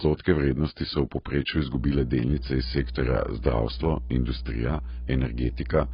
odstotke vrednosti so v povprečju izgubile delnice iz sektorja zdravstvo, industrija, energetika,